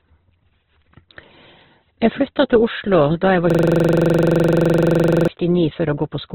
Jeg flytta til Oslo da jeg var sekstini, for å gå på